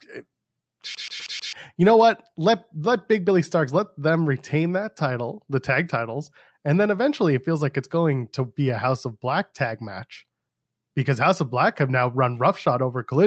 eh, sure You know what? Let let Big Billy Starks let them retain that title, the tag titles, and then eventually it feels like it's going to be a House of Black tag match because House of Black have now run roughshod over Collision.